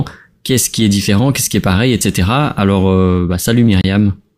qu'est-ce qui est différent, qu'est-ce qui est pareil, etc. Alors, bah, salut Myriam.